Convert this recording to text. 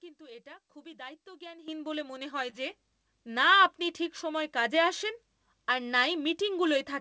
কিন্তু এটা খুবই দায়িত্বজ্ঞানহীন বলে মনে হয় যে, না আপনি ঠিক সময় কাজে আসেন আর না ই মিটিংগুলোয়